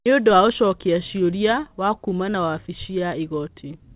Nĩ ũndũ wa ũcokia ciũria wakũmana wabici ya igoti